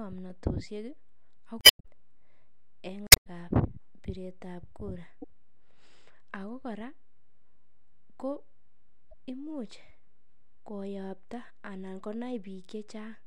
ngomnotoshek iih ak en ab bireet ab kura, ago kora ko imuch koyokta anai konai biik chechang